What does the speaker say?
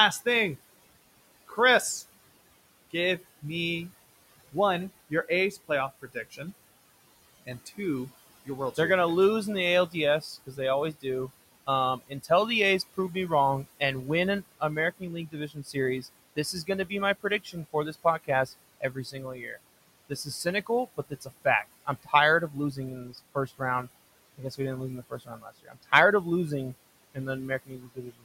last thing, Chris, give me one your A's playoff prediction, and two your world. They're gonna lose in the ALDS because they always do. Um, until the A's prove me wrong and win an American League Division Series, this is going to be my prediction for this podcast every single year. This is cynical, but it's a fact. I'm tired of losing in this first round. I guess we didn't lose in the first round last year. I'm tired of losing in the American League Division